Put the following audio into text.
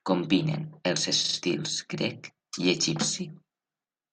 combinen els estils grec i egipci.